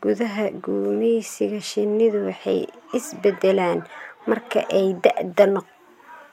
gudaha gumeysiga shinnidu way is beddelaan marka ay da'da noqdaan.